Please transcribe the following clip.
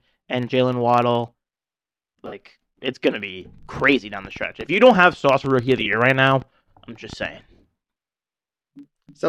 and Jaylen Waddle. Like it's gonna be crazy down the stretch. If you don't have Sauce Rookie of the Year right now, I'm just saying. Sounds